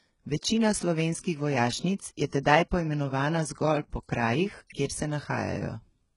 Večina slovenskih vojašnic je tedaj poimenovana zgolj po krajih, kjer se nahajajo.